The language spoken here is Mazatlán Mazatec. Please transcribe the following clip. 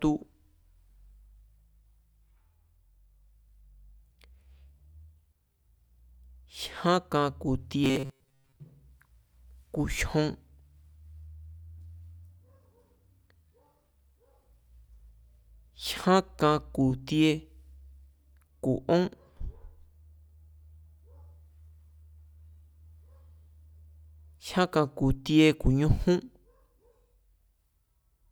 jyán kan ku̱ ti̱e̱ ku̱ jyon, jyán kan ku̱ ti̱e̱ ku̱ ón, jyán kan ku̱ ti̱e̱ ku̱ ñujún,